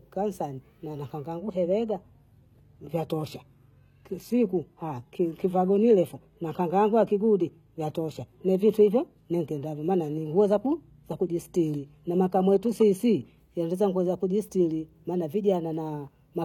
sana maana hangau heloda vyatosha, kisiku kivaa gauni refu mwakanga wangu akigudi vyatosha, navitu hivyo nipendavyo maana ni nguo za kujistiri, na makamu wetu sisi hi ndizo ngo za kujistiri, maaana vijana na